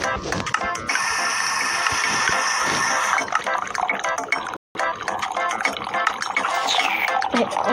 Wait,